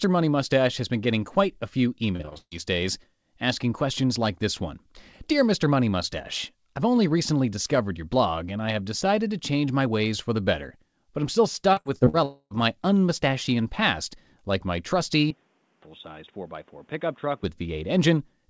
Money Mustache has been getting quite a few emails these days asking questions like this one Dear Mr. Money Mustache, I've only recently discovered your blog and I have decided to change my ways for the better, but I'm still stuck with the relics of my unmustachian past, like my trusty, full sized 4x4 pickup truck with V8 engine,